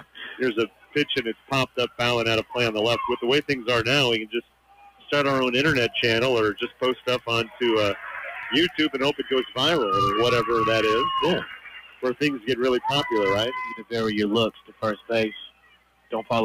there's a pitch and it's popped up, fouling out of play on the left. With the way things are now, we can just start our own internet channel or just post stuff onto uh, YouTube and hope it goes viral or whatever that is. Yeah, where things get really popular, right? You need to vary your looks to first base. Don't fall